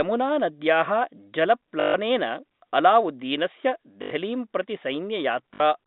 यमुनानद्याः जलप्लवनेन अलावुद्दीनस्य देहलीं प्रति सैन्ययात्रा